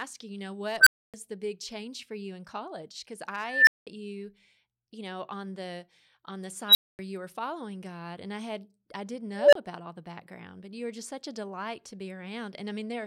ask you, you know, what was the big change for you in college? Because I you, you know, on the on the side you were following God, and I had I didn't about all the background, but you were just such a delight to be around. And I mean, there